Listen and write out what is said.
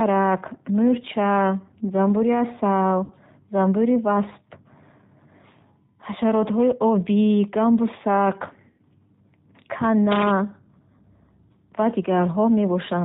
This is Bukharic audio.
шапарак, мӯрча, занбӯри асал, занбӯри васп, ҳашаротҳои обӣ, гамбуск, кана ва дигарҳо мебошанд.